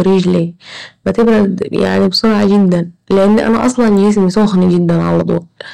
رجلي، بتبرد يعني بسرعه جداً لأن أنا أصلا جسمي سخن جداً علطول